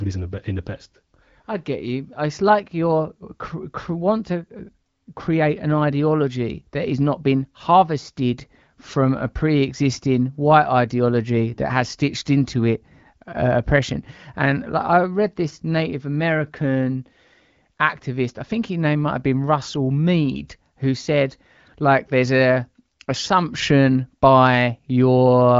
for this in the, in the past. I get you. It's like you cr- cr- want to create an ideology that is not been harvested from a pre-existing white ideology that has stitched into it uh, oppression. And like, I read this Native American activist. I think his name might have been Russell Means, who said like there's a assumption by your